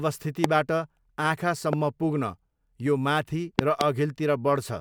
अवस्थितिबाट आँखासम्म पुग्न यो माथि र अघिल्तिर बढ्छ।